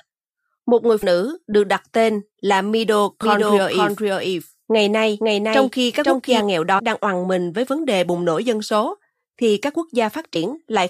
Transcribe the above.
một người nữ được đặt tên là Mido Condrio Eve. Ngày nay, trong khi các quốc gia nghèo đói đang oằn mình với vấn đề bùng nổ dân số, thì các quốc gia phát triển lại